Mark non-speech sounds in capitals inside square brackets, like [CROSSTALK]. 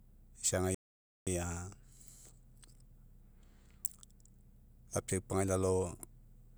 isagai, [HESITATION] lapiaupagai lalao